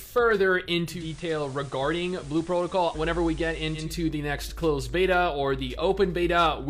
further into detail regarding Blue Protocol, whenever we get into the next closed beta or the open beta,